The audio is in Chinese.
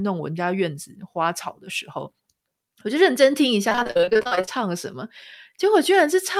弄我们家院子花草的时候，我就认真听一下他的儿歌到底唱什么，结果居然是唱